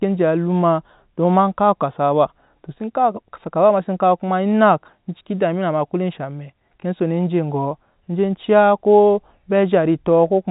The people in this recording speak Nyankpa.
en je alum ma don ma kap kasava kasava ma sen kuma enak ne ciki dame na ma ko eme enshɛ amɛkne son eje egɔ je ciya ko embe zhat etɔ ko